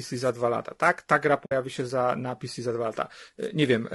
PC za dwa lata, tak? Ta gra pojawi się za, na PC za dwa lata. E, nie wiem,